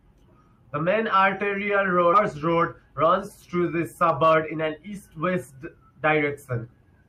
The main arterial road, Gorge Road, runs through this suburb in an east-west direction.